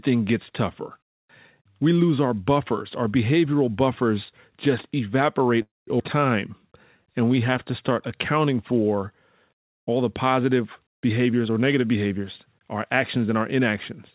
gets tougher. We lose our buffers, our behavioral buffers just evaporate over time. And we have to start accounting for all the positive behaviors or negative behaviors, our actions and our inactions.